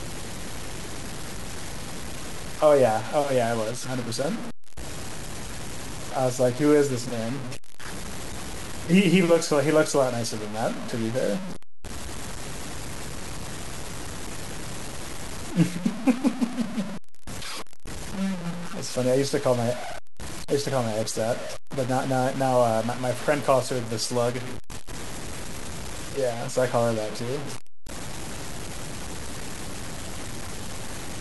Oh yeah. Oh yeah, I was 100%. I was like, who is this man? He he looks he looks a lot nicer than that, to be fair. Uh, That's funny. I used to call my I used to call my ex that, but now now now uh, my my friend calls her the slug. Yeah, so I call her that